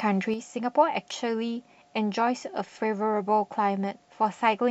countries Singapore actually enjoys a favourable climate for cycling